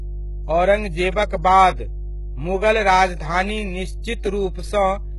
औरङ्गजेबक बाद, मुगल राजधानी निश्चित रूपसँ